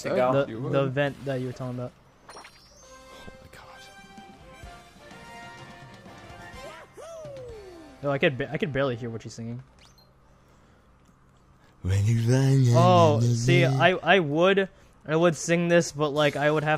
yeah, to go. The, the that you were talking about. Oh my god. No, oh, I could I could barely hear what she's singing. When you run. Oh, see, I I would I would sing this, but like I would have